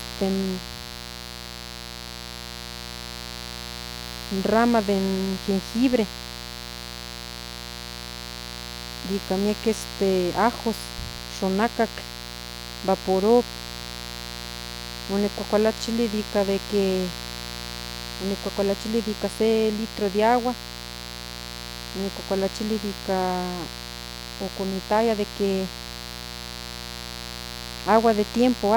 este in rama den jenjibre nika este ajos xonaktl vapo rup onikuachili nika de ke onikuachilchili nika se litro de agua onikuachilachili ika okonituaya de que agua de tiempo